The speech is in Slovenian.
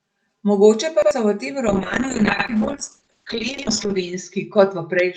Mogoče pa so v tem romanu junaki bolj kleno slovenski kot v